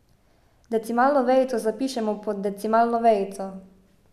Decimalno vejico zapišemo pod decimalno vejico.